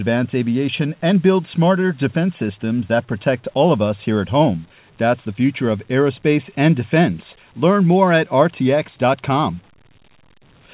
advance aviation, and build smarter defense systems that protect all of us here at home. That's the future of aerospace and defense. Learn more at rtx.com.